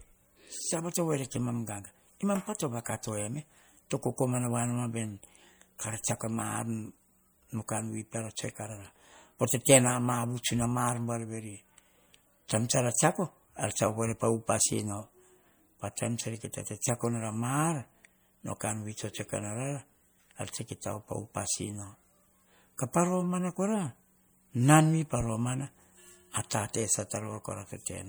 siava ma to kokomana wa noma veni kara tsiako maar no kanwi peara tsue karara pior to tena mavutsuna ar buana vi. Taim nara kita tsitsiako nora maar no kanwi totsue kanor arara viara tsa kita op a upas ino, kapa romana kora nan wi pa romana a tate sata rovakora to tena.